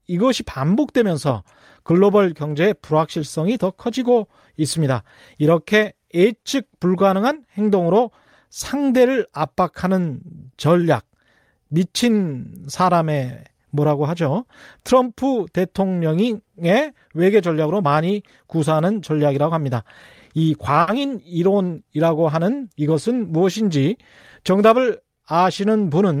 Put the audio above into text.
이것이 반복되면서 글로벌 경제의 불확실성이 더 커지고 있습니다. 이렇게 예측 불가능한 행동으로 상대를 압박하는 전략, 미친 사람의 뭐라고 하죠? 트럼프 대통령의 외교 전략으로 많이 구사하는 전략이라고 합니다. 이 광인 이론이라고 하는 이것은 무엇인지 정답을 아시는 분은